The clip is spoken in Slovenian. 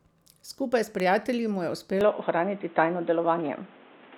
Skupaj s prijatelji mu je uspelo ohraniti tajno delovanje.